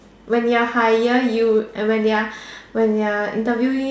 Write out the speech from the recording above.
when they are hire you when they are when they are interviewing you